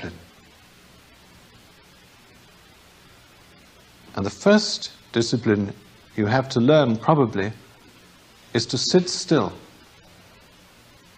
And the first discipline you have to learn, probably, is to sit still